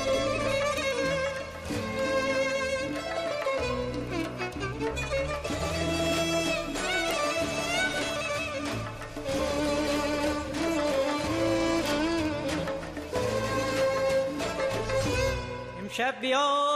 شب بیا